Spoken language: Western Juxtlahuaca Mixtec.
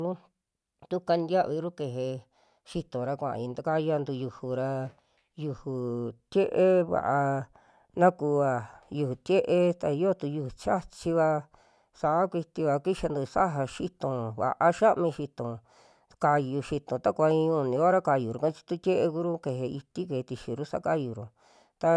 tuka tiaavi'ru keje xituu, ra kuai takayantu yuju ra, yuju tiee vaa na kuva, yuju tiee ta yiotu yuju chiachivaa sa kuitiva kixantu saja xituu, va'a xami xituu, kayu xituu takuva i'i uni hora kuruka chi tu'u tiee kuru, keje iti keje tixiru sa kayuru taa